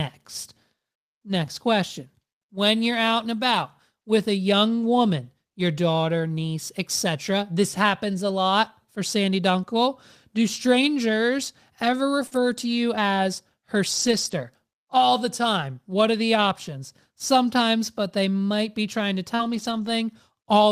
Next. Next question when you're out and about with a young woman, your daughter, niece, etc. This happens a lot for Sandy Dunkel. Do strangers ever refer to you as her sister? All the time. What are the options? Sometimes, but they might be trying to tell me something. All